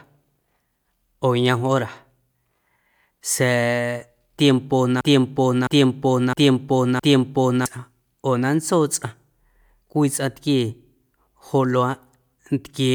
oo yom hora sa̱a̱ tiempo na tsꞌaⁿ oo na nntsoo tsꞌaⁿ cwii tsꞌaⁿ tquiee joꞌ luaaꞌ ntquieeꞌ